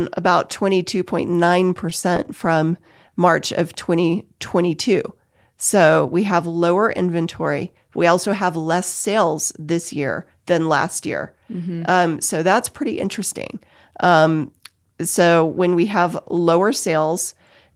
about 22.9% from March of 2022. So we have lower inventory. We also have less sales this year than last year. Mm-hmm. Um, so that's pretty interesting. Um, so when we have lower sales